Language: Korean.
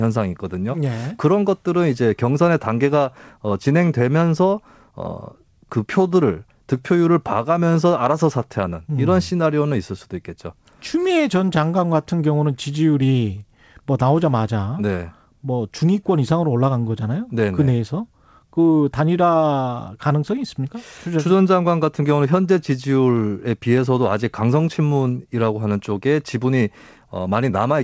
현상이 있거든요. 예. 그런 것들은 이제 경선의 단계가 어 진행되면서 어그 표들을 득표율을 봐가면서 알아서 사퇴하는 음. 이런 시나리오는 있을 수도 있겠죠. 추미애 전 장관 같은 경우는 지지율이 뭐 나오자마자 네. 뭐 중위권 이상으로 올라간 거잖아요. 네네. 그 네. 내에서 그 단일화 가능성이 있습니까? 추전... 장관 같은 경우는 현재 지지율에 비해서도 아직 강성 친문이라고 하는 쪽에 지분이 어, 많이 남아있기